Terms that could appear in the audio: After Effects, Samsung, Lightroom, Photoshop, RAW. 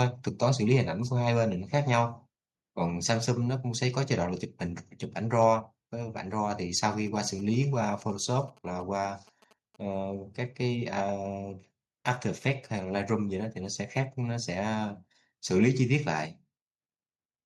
thôi thuật toán xử lý hình ảnh của hai bên thì nó khác nhau còn Samsung nó cũng sẽ có chế độ là chụp hình chụp ảnh RAW với ảnh RAW thì sau khi qua xử lý qua Photoshop hoặc là qua ờ, các cái à, After Effects hay là Lightroom gì đó thì nó sẽ khác nó sẽ xử lý chi tiết lại